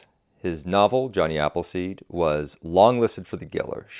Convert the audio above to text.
His novel, Jonny Appleseed, was longlisted for the Giller,